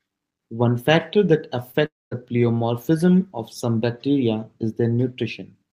One factor that affects pleomorphism of some Bacteria is their nutrition.